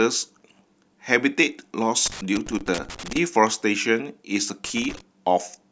habitat loss due to deforestation is a key of